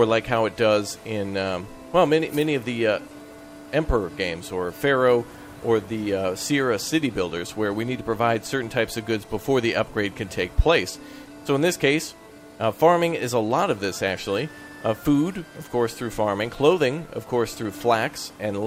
like how it does in, um, well, many, many of the uh, Emperor games or Pharaoh or the uh, Sierra City Builders where we need to provide certain types of goods before the upgrade can take place. So in this case, uh, farming is a lot of this actually. Uh, food, of course, through farming. Clothing, of course, through flax and